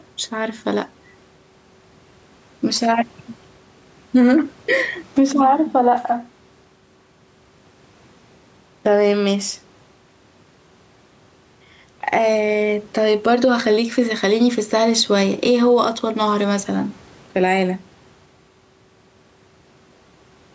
مش عارفة لأ مش عارفة مش عارفة لأ تمام ماشي آه طيب برضو هخليك في خليني في السهل شوية ايه هو أطول نهر مثلا في العالم